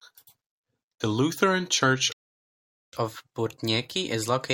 The Lutheran church of Burtnieki is located